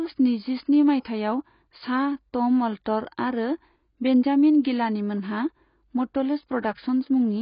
स्निजिस्नि मायथाइयाव, Shah, Tom Alter आरो Benjamin Gilani मोनहा म'टलेस प्र'डाकसन्स मुंनि